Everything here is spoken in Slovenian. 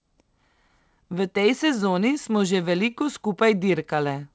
V tej sezoni smo že veliko skupaj dirkale.